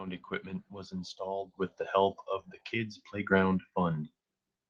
equipment was installed with the help of the Kids Playground Fund.